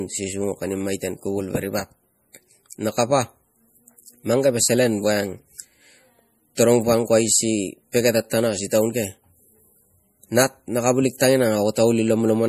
si sunguk ani maiten kuvul veri vap na kapa mang keve selen woiang tarong po angkuai si pege tatana si taun ke. Nat na kavulik tanginang ago ta kuli lomlomonai